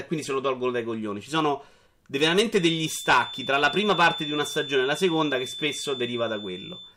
e quindi se lo tolgono dai coglioni. Ci sono veramente degli stacchi tra la prima parte di una stagione e la seconda che spesso deriva da quello.